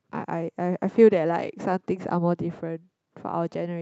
I I I feel that like some things are more different from our generation